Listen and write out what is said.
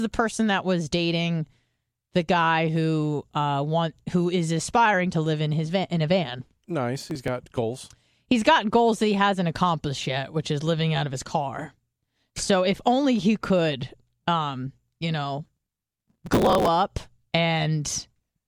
the person that was dating the guy who uh, want who is aspiring to live in his van, in a van. Nice. He's got goals. He's got goals that he hasn't accomplished yet, which is living out of his car. So if only he could, um, you know, glow up and